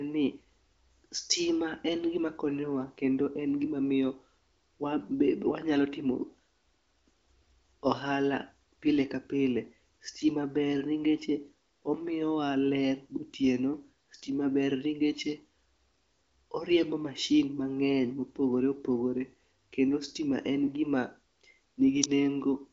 ni stima en gima konyowa kendo en gimamiyo wabed wanyalo timo ohala pile ka pile. Stima ber nikech omiyowa ler gotieno stima ber nikeche oriembo masin mang'eny mopogre popogore kendo stima en gima nigi nengo